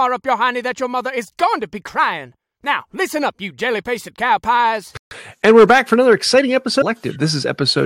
far up your hiney that your mother is going to be crying. Now, listen up, you jelly pasted cow pies. And we're back for another exciting episode Collective. This is episode